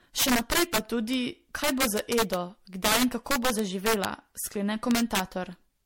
Še naprej pa tudi, kaj bo z Edo, kdaj in kako bo zaživela, sklene komentator.